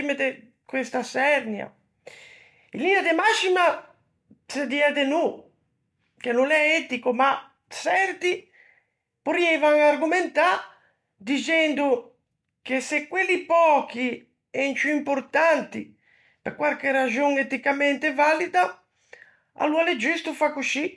de questa çernia. In linia de mascima se diæ de no, che no l'é etico, ma çerti porrieivan argomentâ dixendo che se quelli pöchi en ciù importanti, pe quarche raxon eticamente valida, aloa l'é giusto fâ coscì.